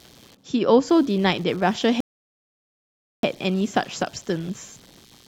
he also denied that Russia had any such substance